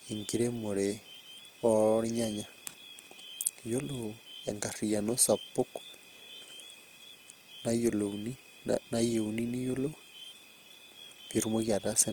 enkiremore ornyanya .Yiolo enkariano sapuk nayieuni nayiolou pee itumoki ataasa